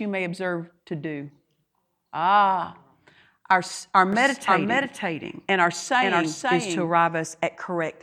you may observe to do. Ah, our, our meditating and our saying is to arrive us at correct